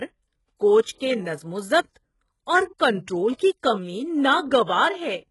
Coach کے نظم و ضبط اور کنٹرول کی کمی ناگوار ہے۔